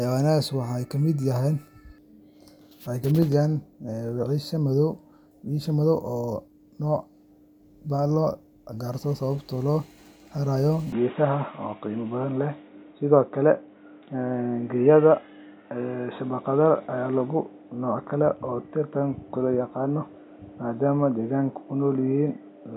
madow, oo ah nooc si ba’an loo ugaarsado sababo la xiriira geesaheeda oo qiimo badan leh. Sidoo kale, giryada shabaqlaha ah ayaa ah nooc kale oo si tartiib ah u yaraanaya, maadaama deegaanka ay ku nool yihiin